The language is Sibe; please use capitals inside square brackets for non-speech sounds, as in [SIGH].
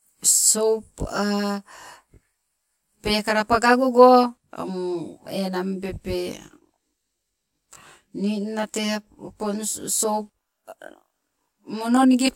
Sop [HESITATION] peekala pawagogo enang bepe, ninna tee opong sop mono nigi